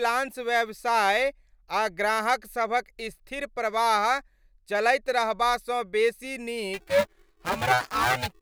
freelance व्यवसाय आ ग्राहकसभक स्थिर प्रवाह चलैत रहबासँ बेसी नीक हमरा आन